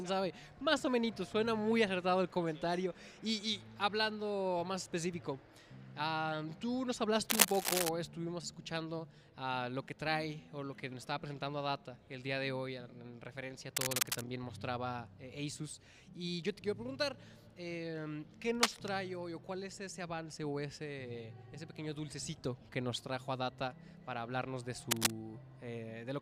sabe? Más o menos, suena muy acertado el comentario. Y, hablando más específico, ah, tú nos hablaste un poco, estuvimos escuchando ah, lo que trae o lo que nos estaba presentando a Data el día de hoy en referencia a todo lo que también mostraba eh, Asus. Y yo te quiero preguntar... Em, ¿qué nos trae hoy o cuál es ese avance o ese, ese pequeño dulcecito que nos trajo a Data para hablarnos de, su, eh, de lo